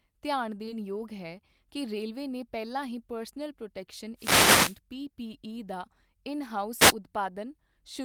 ਧਿਆਨ ਦੇਣ ਯੋਗ ਹੈ ਕਿ ਰੇਲਵੇ ਨੇ ਪਹਿਲਾਂ ਹੀ ਪਰਸਨਲ ਪ੍ਰੋਟੈਕਸ਼ਨ ਇਕੁਇਪਮੈਂਟ ਪੀਪੀਈ ਦਾ ਇਨ ਹਾਊਸ ਉਤਪਾਦਨ ਸ਼ੁਰੂ